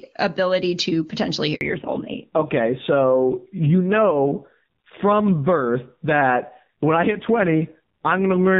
ability to potentially hear your soulmate. Okay, so you know from birth that when I hit 20, I'm going to learn